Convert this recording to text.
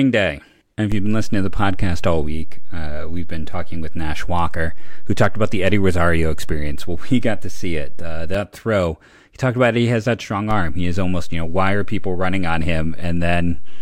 day. And if you've been listening to the podcast all week, uh, we've been talking with Nash Walker, who talked about the Eddie Rosario experience. Well, we got to see it. Uh, that throw, he talked about he has that strong arm. He is almost, you know, why are people running on him? And then